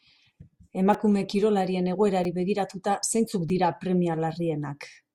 Emakume kirolarien egoerari begiratuta, zeintzuk dira premia larrienak?